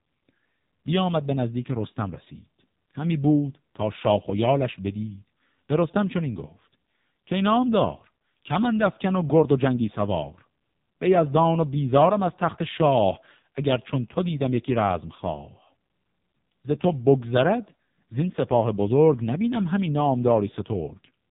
بیامد به نزدیک رستم رسید همی بود تا شاخ و یالش بدید به رستم چنین گفت که نام دار دفکن و گرد و جنگی سوار به یزدان و بیزارم از تخت شاه اگر چون تو دیدم یکی رزم خواه ز تو بگذرد زین سپاه بزرگ نبینم همین نامداری سترگ